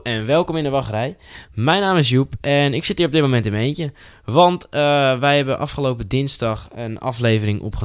en welkom in de wachtrij. Mijn naam is Joep en ik zit hier op dit moment in mijn eentje. Want eh, wij hebben afgelopen dinsdag een aflevering